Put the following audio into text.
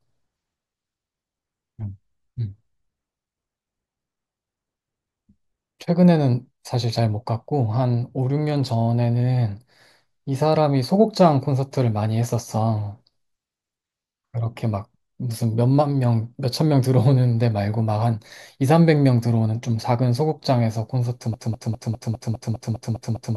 음, 음. 최근에는 사실 잘 못 갔고, 한 5, 6년 전에는 이 사람이 소극장 콘서트를 많이 했었어. 그렇게 막 무슨 몇만 명, 몇천 명 들어오는 데 말고 막 한 2, 300명 들어오는 좀 작은 소극장에서 콘서트 많이